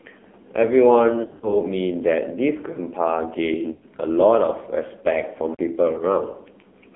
everyone told me that this grandpa gained a lot of respect from people around